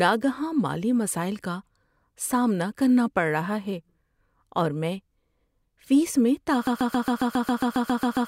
ناگہاں مالی مسائل کا سامنا کرنا پڑ رہا ہے اور میں فیس میں تاخیر معذرت